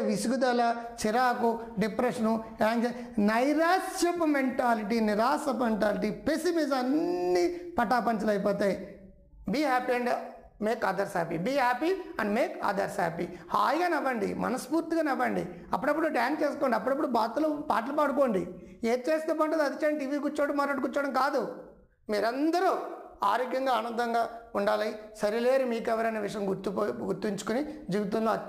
విసుగుదల చిరాకు డిప్రెషను యాంగ్జై నైరాశ్యపు మెంటాలిటీ నిరాశ మెంటాలిటీ పెసిమిజం అన్నీ పటాపంచలు అయిపోతాయి be happy and make others happy be happy and make others happy హాయిగా నవ్వండి మనస్ఫూర్తిగా నవ్వండి అప్పుడప్పుడు డ్యాన్స్ చేసుకోండి అప్పుడప్పుడు బాత్రూంలో పాటలు పాడుకోండి ఏది చేస్తే బాగుంటుంది అది చేయండి టీవీ కూర్చోవడం మరొకటి కూర్చోవడం కాదు మీరందరూ ఆరోగ్యంగా ఆనందంగా ఉండాలి సరిలేరు మీకు ఎవరైనా విషయం గుర్తుపో గుర్తుంచుకొని జీవితంలో